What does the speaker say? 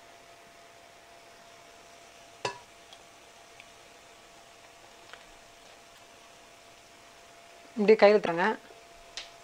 இப்படி கையில் தட்டிக்கோங்க